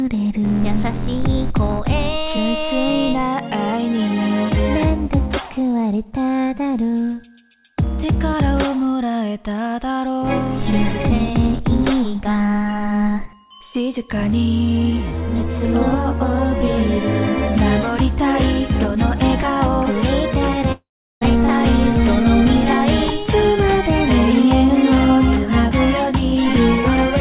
れる優しい声純粋な愛になんで救われただろう力をもらえただろう修正が静かに熱を帯びる